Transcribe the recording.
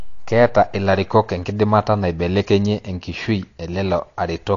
Keeta ilarikok enkidimata naibelekenyie enkishui elelo aretok